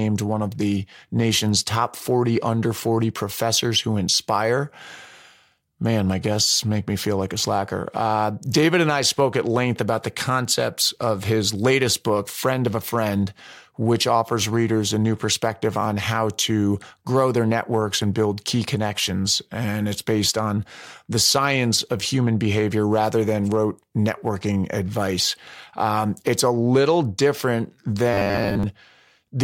named one of the nation's top 40 under 40 professors who inspire. Man, my guests make me feel like a slacker. Uh, David and I spoke at length about the concepts of his latest book, Friend of a Friend, which offers readers a new perspective on how to grow their networks and build key connections. And it's based on the science of human behavior rather than rote networking advice. Um, it's a little different than the